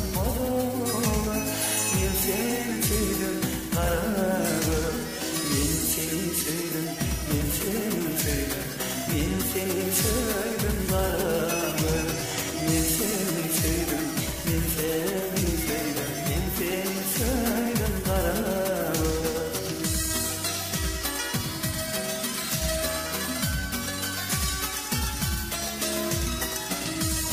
kanım Ben senin köyüm karabır Ben senin köyüm Ben senin köyüm Ben senin köyüm